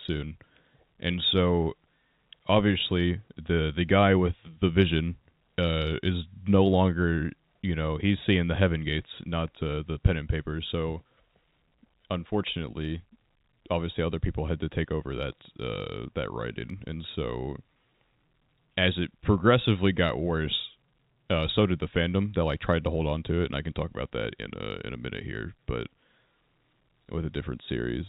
soon, and so obviously the the guy with the vision uh, is no longer you know he's seeing the heaven gates, not uh, the pen and paper. So unfortunately, obviously other people had to take over that uh, that writing, and so as it progressively got worse, uh, so did the fandom that like tried to hold on to it, and I can talk about that in a in a minute here, but with a different series.